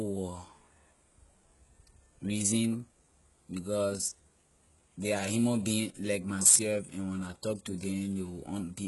world reason because they are human being like myself and when I talk to them they will un- ley